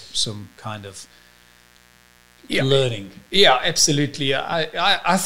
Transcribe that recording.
some kind of yeah. learning. Yeah, absolutely. I, I, I,